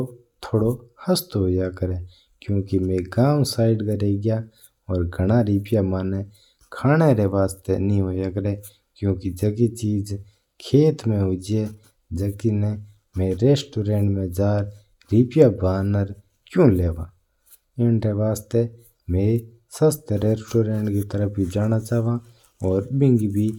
थोड़ी ओ हस्तो होया करा है। क्युकी मैं गाव साइड का रहग्या गाणा रुपया माना खाना री वास्ता ना होया करा है। क्युकी झांकी चिज्ज खेत माइं हो जवा जिन्ना माइं रेस्टोरेंट माइं जनन रुपया बैंक आन क्यु लेवा। इन वास्त मैं सस्ता रेस्टोरेंट की तरफ ही जावणो चाहवां और भीकी भी